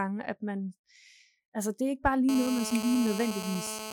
gange, at man, altså det er ikke bare lige noget, man sådan lige nødvendigvis